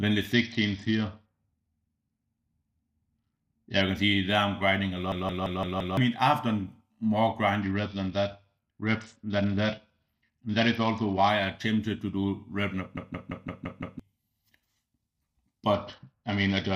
Then the 16th here. Yeah, you can see there I'm grinding a lot. mean, I've done more grindy reps than that reps than that. And that is also why I attempted to do rep But I mean, I just